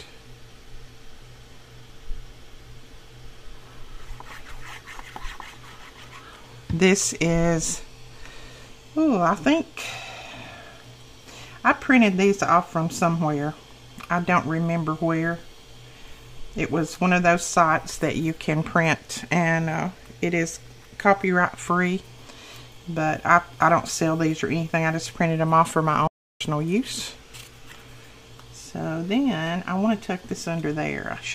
This is, oh, I think I printed these off from somewhere. I don't remember where. It was one of those sites that you can print and uh, it is copyright free. But I, I don't sell these or anything. I just printed them off for my own personal use. So then I want to tuck this under there. I should